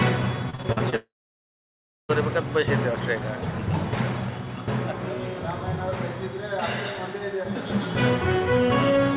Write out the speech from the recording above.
ಪಕ್ಷ ಮುಂದುವರಿಬೇಕಂತ ಬಯಸಿದ್ದೆ ಅಷ್ಟೇ ಈಗ